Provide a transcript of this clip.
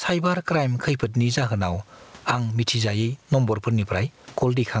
cyber crime खैफोदनि जाहोनाव आं मिथिजायै नम्बरफोरनिफ्राय क'ल